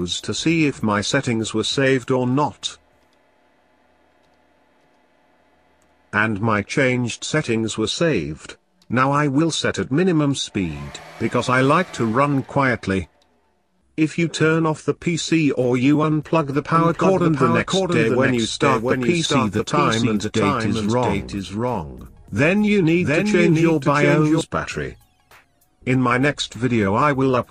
to see if my settings were saved or not. And my changed settings were saved. Now I will set at minimum speed, because I like to run quietly. If you turn off the PC or you unplug the power cord and the next day when you start the PC the time and date is wrong. Then you need to change your BIOS battery. In my next video I will